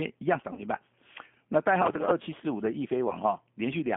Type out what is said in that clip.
天一样涨停板。那代号这个二七四五的易飞网哈，连续两